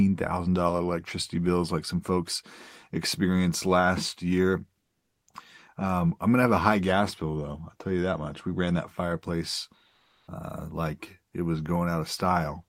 $17,000 electricity bills like some folks experienced last year. Um, I'm going to have a high gas bill, though. I'll tell you that much. We ran that fireplace uh, like it was going out of style.